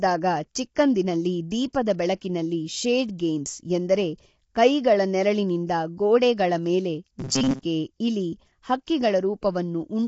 ಹೋದಾಗ ಚಿಕ್ಕಂದಿನಲ್ಲಿ ದೀಪದ ಬೆಳಕಿನಲ್ಲಿ ಶೇಡ್‌ಗೇಮ್ಸ್, ಎಂದರೆ ಕೈಗಳ ನೆರಳಿನಿಂದ ಗೋಡೆಗಳಮೇಲೆ ಜಿಂಕೆ ಇಲಿ ಹಕ್ಕಿಗಳ ರೂಪವನ್ನು